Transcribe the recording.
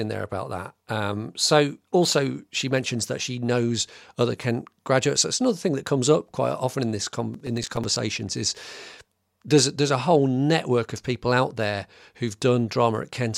in there about that. Um, so also she mentions that she knows other Kent graduates. That's another thing that comes up quite often in this com- in these conversations is there's there's a whole network of people out there who've done drama at Kent